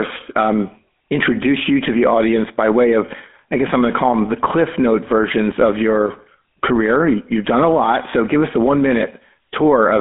um, introduce you to the audience by way of, I guess I'm going to call them the cliff note versions of your career. You've done a lot. So give us the one minute tour of